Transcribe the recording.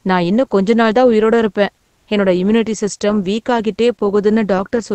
நான் இன்னும் கொஞ்ச நாள் தான் உயிரோட இருப்பேன், என்னோட இம்யூனிட்டி சிஸ்டம் வீக் ஆகிட்டே போகுதுன்னு டாக்டர்